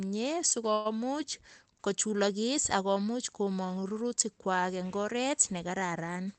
komye sikomuch kochulokis agomuch komong rurutikkwak en oret ne kararan.